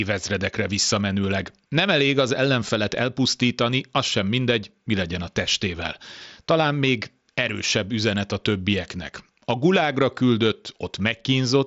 évezredekre visszamenőleg. Nem elég az ellenfelet elpusztítani, az sem mindegy, mi legyen a testével. Talán még erősebb üzenet a többieknek. A gulágra küldött, ott megkínzott